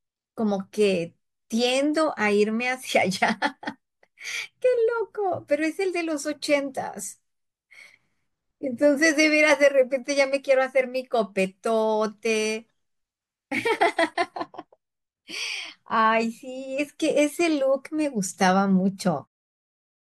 como que tiendo a irme hacia allá. ¡Qué loco! Pero es el de los ochentas. Entonces, de veras, de repente ya me quiero hacer mi copetote. Ay, sí, es que ese look me gustaba mucho.